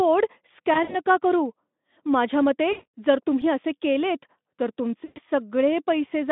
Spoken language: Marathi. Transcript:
कोड स्कॅन नका करू. माझ्या मते जर तुम्ही असे केलेत तर तुमचे सगळे पैसे